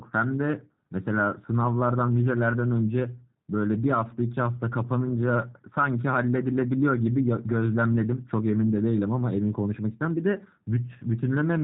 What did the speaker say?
hem de mesela sınavlardan, vizelerden önce böyle bir hafta iki hafta kapanınca sanki halledilebiliyor gibi ya- gözlemledim. Çok emin de değilim ama emin konuşmak istem. Bir de büt, bütünleme